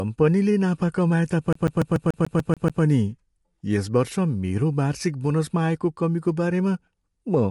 कम्पनीले नाफा कमाएता पनि यस वर्ष मेरो वार्षिक बोनसमा आएको कमीको बारेमा म